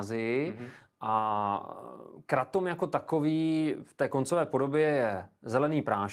Asii. Mm-hmm. A kratom jako takový v té koncové podobě je zelený